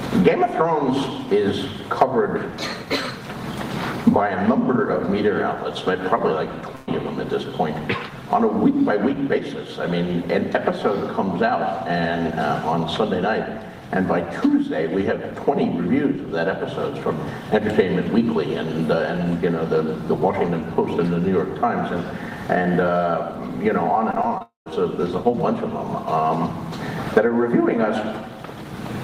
Game of Thrones is covered by a number of media outlets, maybe probably like 20 of them at this point, on a week-by-week -week basis. I mean, an episode comes out and uh, on Sunday night, and by Tuesday, we have 20 reviews of that episodes from Entertainment Weekly and, uh, and you know, the, the Washington Post and the New York Times and, and uh, you know, on and on. There's a, there's a whole bunch of them um, that are reviewing us